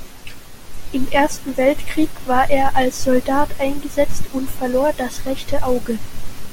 Im Ersten Weltkrieg war er als Soldat eingesetzt und verlor das rechte Auge.